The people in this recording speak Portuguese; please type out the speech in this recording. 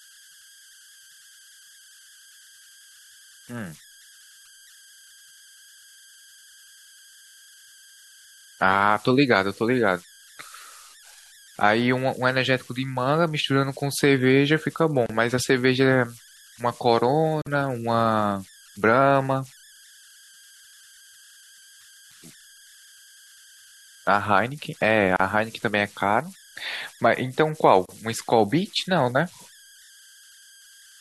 Hum. Ah, tô ligado, tô ligado. Aí um, um energético de manga misturando com cerveja fica bom. Mas a cerveja é uma Corona, uma Brahma, a Heineken. É, a Heineken também é cara. Mas então qual? Um Skol Beats? Não, né?